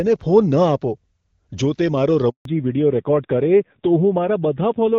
તેને ફોન ન આપો. જો તે મારો રમૂજી વીડિયો રેકોર્ડ કરે, તો હું મારા બધા ફોલોઅર્સ